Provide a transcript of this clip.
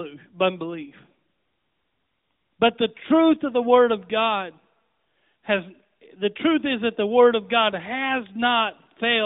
unbelief. But the truth of the Word of God has, the truth is that the Word of God has not failed